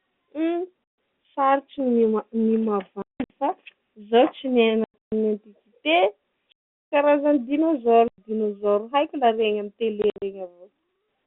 Mh! sarotsy gny hoa- gny mavandy fa zaho tsy niaigna tamin'ny antiquite, tsy karazagny dinôzôro, dinôzôro haiko lahy regny amin'ny tele regny avao.